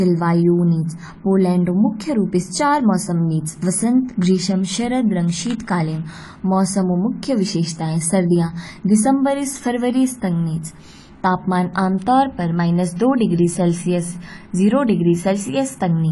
जलवायु निच। पोलैंड ऊ मुख्य रूपस चार मौसम निच, वसंत, ग्रीष्म, शरद, रंग शीतकालीन। मौसम ऊ मुख्य विशेषताएं, सर्दियाँ दिसंबर स फरवरी तंग निच, तापमान आमतौर पर माइनस दो degree Celsius zero degree Celsius तंग